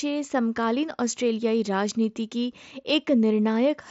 समकालीन ऑस्ट्रेलियाई राजनीति की एक निर्णायक